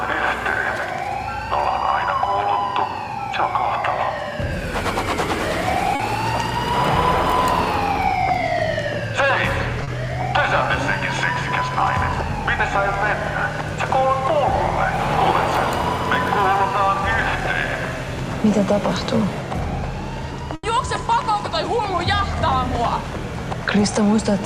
Mitä tapahtuu? Mä juoksen pakoon, kun toi hullu jahtaa mua! Krista, muista, että